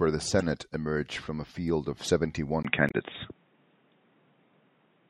for the Senate emerged from a field of seventy-one candidates.